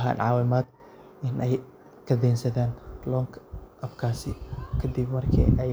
caawimad inay kadensadan loanka apkasi kadib marki ay